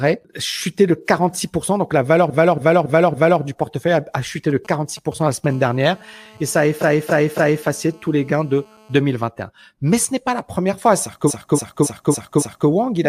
chutées de 46%. Donc la valeur du portefeuille a, chuté de 46% la semaine dernière et ça a effacé tous les gains de 2021. Mais ce n'est pas la première fois. C'est-à-dire que Wang, il